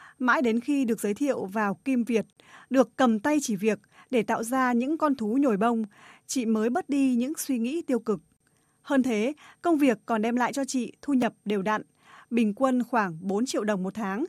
Mãi đến khi được giới thiệu vào Kim Việt, được cầm tay chỉ việc để tạo ra những con thú nhồi bông, chị mới bớt đi những suy nghĩ tiêu cực. Hơn thế, công việc còn đem lại cho chị thu nhập đều đặn, bình quân khoảng 4 triệu đồng một tháng